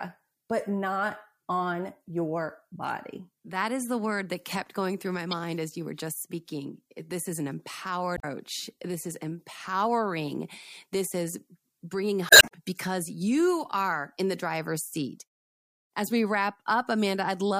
but not on your body. That is the word that kept going through my mind as you were just speaking. This is an empowered approach. This is empowering. This is bringing hope because you are in the driver's seat. As we wrap up, Amanda, I'd love